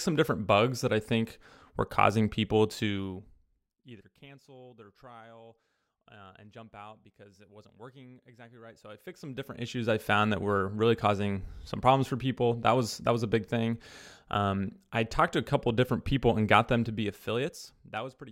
some different bugs that I think were causing people to either cancel their trial uh, and jump out because it wasn't working exactly right. So I fixed some different issues I found that were really causing some problems for people. That was that was a big thing. Um, I talked to a couple different people and got them to be affiliates. That was pretty